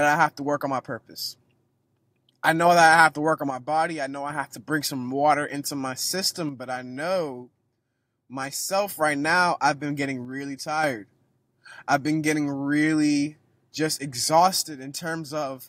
I have to work on my purpose. I know that I have to work on my body. I know I have to bring some water into my system, but I know myself right now, I've been getting really tired. I've been getting really just exhausted in terms of,